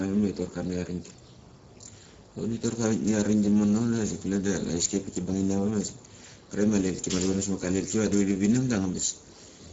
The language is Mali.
ma ti torka nara aringi huri tor ka avik na aringi imono asik kule da heiski aipik kibang inavuk vasik kraik ma lelki, mali luro nas makam lelki diva puri vimem da anabas.